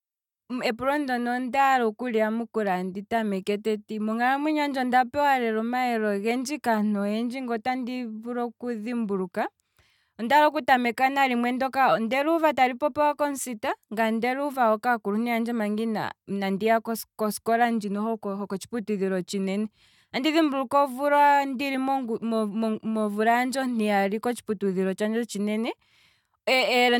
Epulo ndono ondaala okuli yamukula teti, monkalamwenyo handje onda pewa lela omayeleogendji kaantu oyendji ngoo tandi vulu okudhimbulukwa, ondaala oku tameka nalimwe ndoka, onde luuva tali popiwa komusita, ngaye onde luuva natango kaakuluntu yandje manga inandi ya kosikola ndjino hoko tshi putudhilo otshinene, andi dhimbulukwa omvula ndili momvulahandje ontiyali kotshiputudhilo tshandje otshi nene, eyele